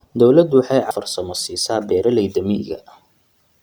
Dawladdu waxay farsamo siisaa beeralayda miyiga.